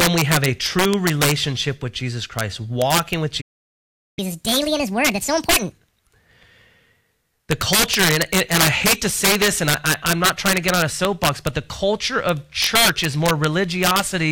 when we have a true relationship with Jesus Christ, walking with Jesus daily in His Word, that's so important. The culture, and, and I hate to say this, and I, I'm not trying to get on a soapbox, but the culture of church is more religiosity